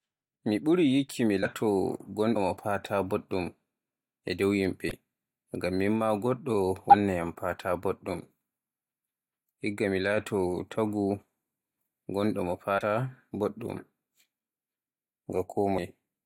Mi ɓuri yikki mi laato mo faata boɗɗun e dow yimɓe ngam min ma goɗɗo wanna Yan faata boɗɗun, igga mi laato taagu mo fata boɗɗun ga ko miye.